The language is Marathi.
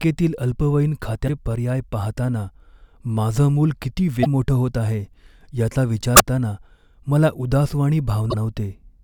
बँकेतील अल्पवयीन खात्यांसाठीचे पर्याय पाहताना माझं मूल किती मोठं होत आहे याचा विचार करताना मला उदासवाणी भावना जाणवते.